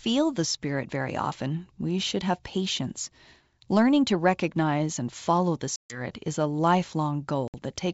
feel the Spirit very often, we should have patience. Learning to recognize and follow the Spirit is a lifelong goal that takes